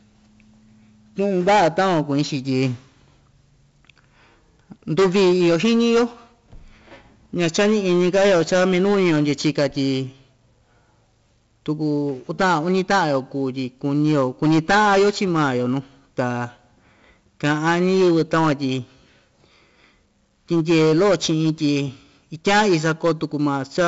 tuꞌun vaꞌa takuan kuñi‑chi tyi nduvii iyo xiñi‑yo ña chañi iñika‑yo cha minuñi‑yo ndyachika tyi tuku uu taꞌan uñi taꞌan‑yo kuu tyi kuñi‑yo kuñi taꞌa‑yo chii maa‑yo nuu ta kaꞌan ñiyɨvɨ takuan tyi tyindyee loꞌo chiꞌin tyi ityan isa koo tuku maa